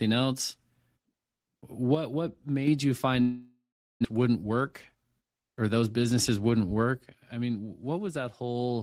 else? What what made you find wouldn't work? or those businesses wouldn't work. I mean, what was that whole?